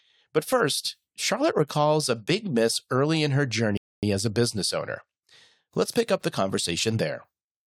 But first, Charlotte recalls a big miss early in her journey as a business owner. Let's pick up the conversation there.